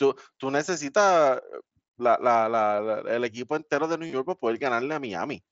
Tú, tú necesitas la, la, la, el equipo entero de New York para poder ganarle a Miami.